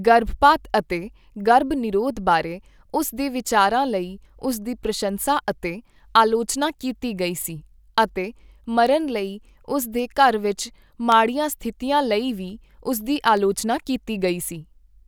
ਗਰਭਪਾਤ ਅਤੇ ਗਰਭ ਨਿਰੋਧ ਬਾਰੇ ਉਸ ਦੇ ਵਿਚਾਰਾਂ ਲਈ ਉਸ ਦੀ ਪ੍ਰਸ਼ੰਸਾ ਅਤੇ ਆਲੋਚਨਾ ਕੀਤੀ ਗਈ ਸੀ, ਅਤੇ ਮਰਨ ਲਈ ਉਸ ਦੇ ਘਰ ਵਿੱਚ ਮਾੜੀਆਂ ਸਥਿਤੀਆਂ ਲਈ ਵੀ ਉਸ ਦੀ ਆਲੋਚਨਾ ਕੀਤੀ ਗਈ ਸੀ।